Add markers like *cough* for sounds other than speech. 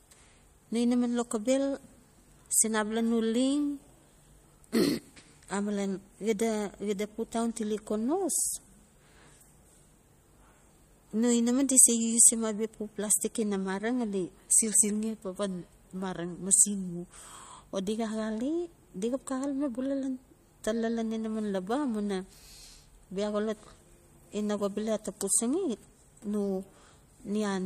No inama loxobel sin abala no leng *noise* amalan xida, xida po taun tile konos no inaman dise usim abia pu plastik ina mareng ngali silsilxi pan mareng masin o di xaxale dixap xa xaleme bula talalan inemen loko amuna bia xolot ina xoloe ya to pachaxi no nian.